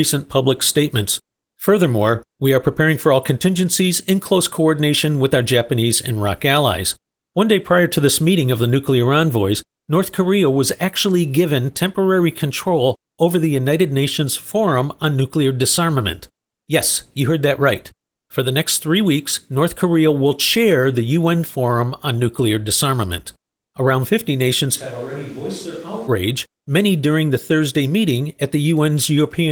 recent public statements. Furthermore, we are preparing for all contingencies in close coordination with our Japanese and ROK allies. One day prior to this meeting of the nuclear envoys, North Korea was actually given temporary control over the United Nations Forum on Nuclear Disarmament. Yes, you heard that right. For the next three weeks, North Korea will chair the UN Forum on Nuclear Disarmament. Around 50 nations have already voiced their outrage, many during the Thursday meeting at the UN's European